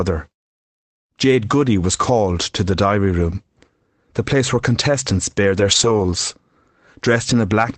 Brother. Jade Goody was called to the diary room, the place where contestants bare their souls. Dressed in a black